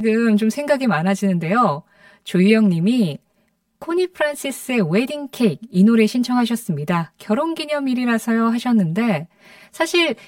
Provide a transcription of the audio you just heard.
지금 좀 생각이 많아지는데요. 조유영 님이 코니 프란시스의 웨딩 케이크 이 노래 신청하셨습니다. 결혼 기념일이라서요 하셨는데 사실